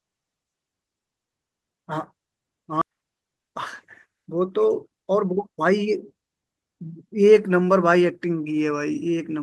हाँ हाँ वो तो और वो भाई ये एक नंबर भाई एक्टिंग की है भाई एक